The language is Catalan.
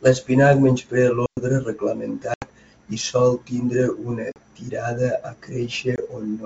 L'espinac menysprea l'ordre reglamentat i sol tindre una tirada a créixer on